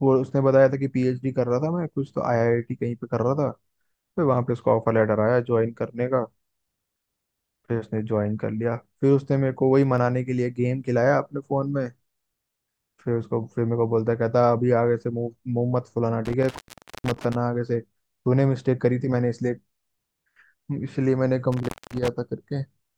वो उसने बताया था कि पीएचडी कर रहा था मैं कुछ तो आईआईटी कहीं पे कर रहा था फिर वहां पे उसको ऑफर लेटर आया ज्वाइन करने का फिर उसने ज्वाइन कर लिया फिर उसने मेरे को वही मनाने के लिए गेम खिलाया अपने फोन में फिर उसको फिर मेरे को बोलता है, कहता अभी आगे से मुंह मुंह मत फुलाना करना आगे से तूने मिस्टेक करी थी मैंने इसलिए इसलिए मैंने था करके